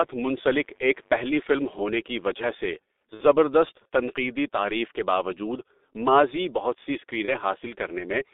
منسلک ایک پہلی فلم ہونے کی وجہ سے، زبردست تنقیدی تعریف کے باوجود، ماضی بہت سی اسکرینیں حاصل کرنے میں